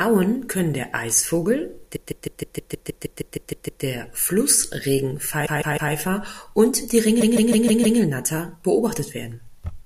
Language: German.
Auen können der Eisvogel, der Flussregenpfeifer und die Ringelnatter beobachtet werden.